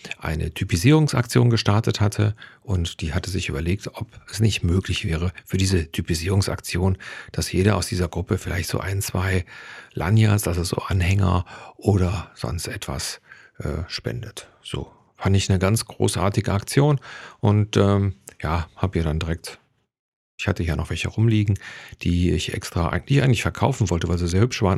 eine Typisierungsaktion gestartet hatte und die hatte sich überlegt, ob es nicht möglich wäre für diese Typisierungsaktion, dass jeder aus dieser Gruppe vielleicht so ein, zwei Lanyas, also so Anhänger oder sonst etwas äh, spendet. So fand ich eine ganz großartige Aktion und ähm, ja, habe ihr dann direkt, ich hatte ja noch welche rumliegen, die ich extra eigentlich, eigentlich verkaufen wollte, weil sie sehr hübsch waren,